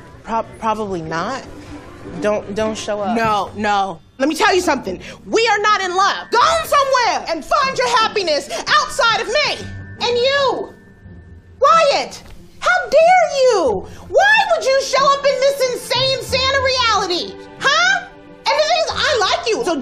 Pro probably not. Don't, don't show up. No, no. Let me tell you something. We are not in love. Go somewhere and find your happiness outside of me and you. Wyatt, how dare you?